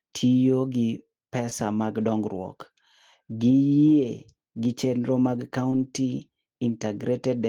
tiyo gi pesa mag dongruok. Giyie gi chenro mag kaonti intergrated